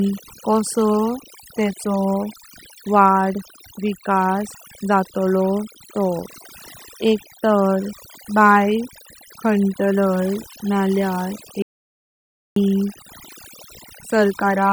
कासो तेंचो वाध विकास जातालो तो। एक तार बाय खांडतलाय नाळ्यार मिं सरकाराक